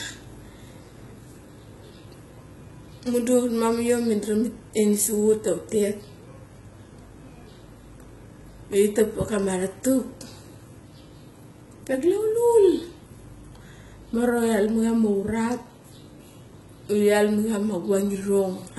Mundu autmamak iom in su ut ia utet uri tak vet kama aratak ve glaulul, mamar ia uri lalma chama urat, uri lalma chama guang irong,